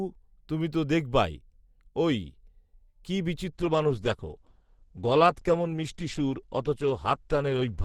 তুমি তো দেখবাই ঐ৷ কী বিচিত্র মানুষ দ্যাখো, গলাত কেমন মিষ্টি সুর অথচ হাতটানের অইভ্যাস৷